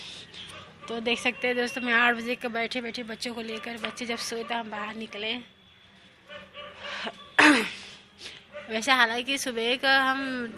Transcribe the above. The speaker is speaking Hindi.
तो देख सकते हैं दोस्तों मैं आठ बजे के बैठे बैठे बच्चों को लेकर बच्चे जब सोए तो हम बाहर निकले वैसे हालांकि सुबह का हम